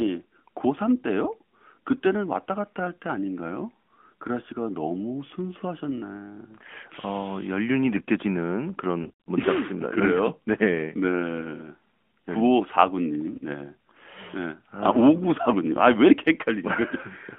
고3 때요? 그때는 왔다 갔다 할 때 아닌가요? 그라 씨가 너무 순수하셨네. 어, 연륜이 느껴지는 그런 문자 같습니다. 그래요? 네. 네. 9549님. 네. 네. 아, 아5 9 4군님 아, 왜 이렇게 헷갈리지?